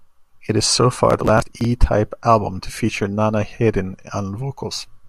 It's so far the last E-Type album to feature Nana Hedin on vocals.